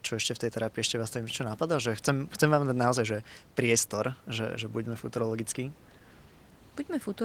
čo ešte v tej terapii ešte vás tam niečo napadá, že chcem, chcem vám dať naozaj že priestor, že, že buďme futurologickí. Buďme